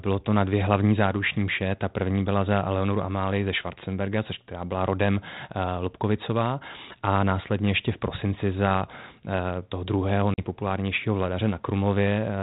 bylo to na dvě hlavní zádušní mše. Ta první byla za Leonoru Amáli ze Schwarzenberga, což která byla rodem eh, Lobkovicová. A následně ještě v prosinci za toho druhého nejpopulárnějšího vladaře na Krumlově